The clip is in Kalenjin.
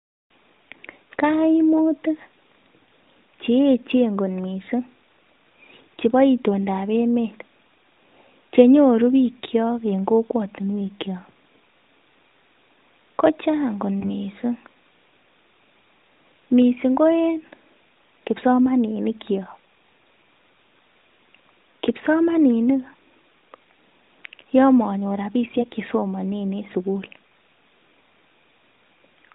Kaimutik cheechen kot mising chepo itondap emet chenyoru piik cho eng kokwotunwek cho kochang kot mising, mising ko en kipsomaninik cho kipsomaninik yo manyor ropisiek chesomanee en sukul